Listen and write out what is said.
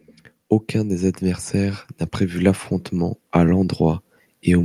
Aucun des adversaires n'a prévu l'affrontement à l'endroit et au